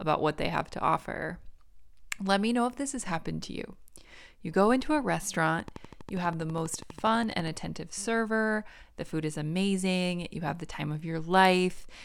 about what they have to offer. Let me know if this has happened to you. You go into a restaurant you have the most fun and attentive server. The food is amazing. You have the time of your life.